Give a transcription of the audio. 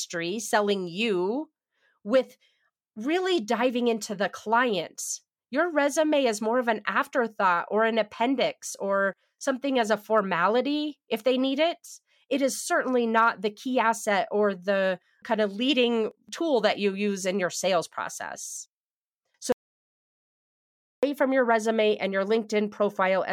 history selling you with really diving into the client. Your resume is more of an afterthought or an appendix or something as a formality if they need it. It is certainly not the key asset or the kind of leading tool that you use in your sales process. So away from your resume and your LinkedIn profile